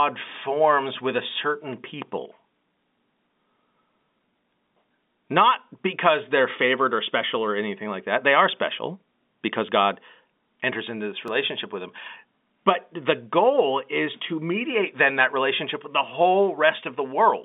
forms with a certain people. Not because they're favored or special or anything like that. They are special because God enters into this relationship with them. But the goal is to mediate then that relationship with the whole rest of the world,